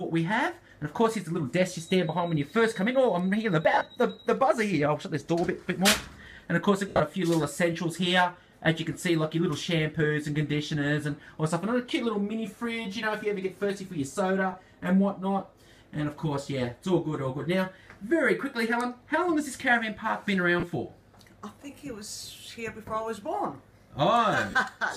what we have. And of course, here's the little desk you stand behind when you first come in. Oh, I'm hearing the, the, the buzzer here. I'll shut this door a bit, bit more. And of course, I've got a few little essentials here. As you can see, like your little shampoos and conditioners and all stuff. Another cute little mini fridge, you know, if you ever get thirsty for your soda and whatnot. And of course, yeah, it's all good, all good. Now, very quickly, Helen, how long has this caravan park been around for? I think he was here before I was born. Oh,